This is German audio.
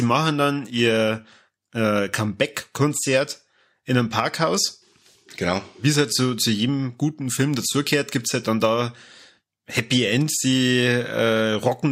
machen dann ihr äh, Comeback-Konzert in einem Parkhaus. Genau. Wie es halt zu, zu jedem guten Film dazugehört, gibt's halt dann da Happy Ends, die äh, rocken